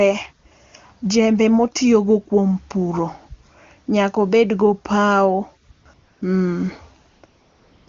jembo motiyo go kuom puro nyako bed gopawo.